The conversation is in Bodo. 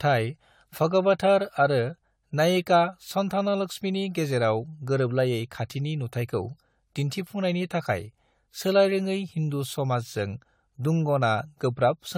नाथाय, भगवथर आरो नायिका सन्थानालक्ष्मीनि गेजेराव गोरोबलायै खाथिनि नुथाइखौ दिन्थिफुंनायनि थाखाय सोलायरोङै हिन्दू समाजजों डूंगनआ गोब्राब